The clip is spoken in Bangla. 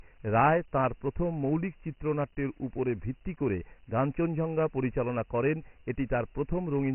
রায় তাঁর প্রথম মৌলিক চিত্রনাট্যের উপর ভিত্তি করে কাঞ্চনজঙ্ঘা পরিচালনা করেন, এটি তাঁর প্রথম রঙিন